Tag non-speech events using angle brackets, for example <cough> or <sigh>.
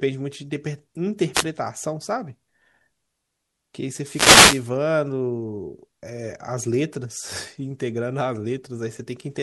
muito de depe- interpretação, sabe? Que aí você fica derivando, é, as letras, <laughs> integrando as letras, aí você tem que